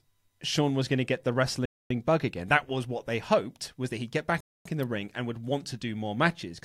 Shawn was going to get the wrestling bug again. That was what they hoped was that he'd get back in the ring and would want to do more matches because